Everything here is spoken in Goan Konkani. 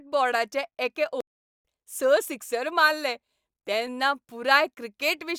ब्रॉडाचे एके स सिक्सर मारले तेन्ना पुराय क्रिकेट विश्व